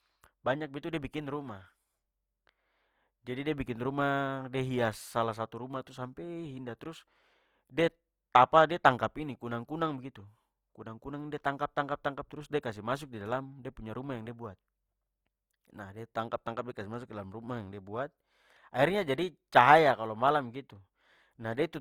Banyak begitu de bikin rumah. Jadi de bikin rumah, de hias salah satu rumah itu sampe indah. Trus de apa de tangkap ini kunang-kunang begitu. Kunang-kunang ini de tangkap tangkap tangkap- trus de kasih masuk didalam de punya rumah yang de buat. Nah, de tangkap tangkap- de kasih masuk dalam rumah yang de buat, akhirnya jadi cahaya kalo malam begitu. Nah, de